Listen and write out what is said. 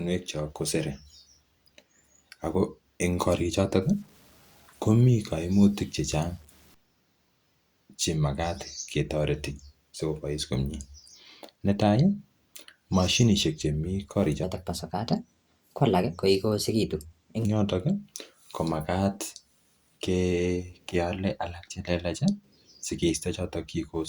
korotinwekyok ko sere ago en korik choto komi kaimutik che chang che magat ketoreti sikobois komye. Netai: moshinishek chemi en kotirk choto bo sokat ko alak kokiyosegitu , en yoto komagat keale alak che lelach sikeisto choto kigoyosegitu